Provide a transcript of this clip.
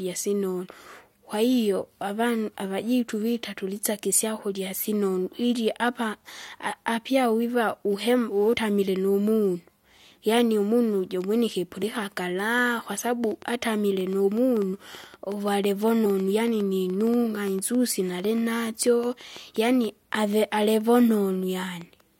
sinonu. Kwahiyo avanu avajitu vita tulitsake isyakurya sinonu, ili apa a- a- apyawiva uhemu uvutamile numunu. Yaani umunu jomwinike ipilika akaraha kwasbu, atamile numunu uvyalivonuni yaani ninung'a insusi nasinasyo, yaani ave alivonunwi yaani.